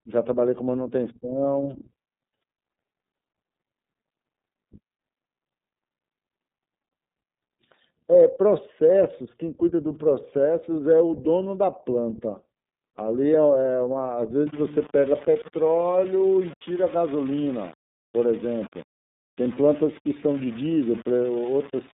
já trabalhei com manutenção, É, processos, quem cuida do processos é o dono da planta. Ali é é uma, às vezes você pega petróleo e tira gasolina, por exemplo. Tem plantas que são de diesel, pre- outras